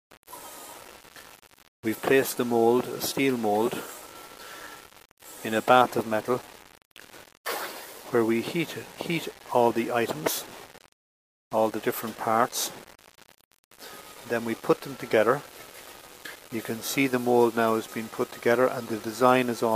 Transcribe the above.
We've placed the mould, a steel mould, in a bath of metal where we heat, heat all the items, all the different parts. Then we put them together. You can see the mold now has been put together and the design is all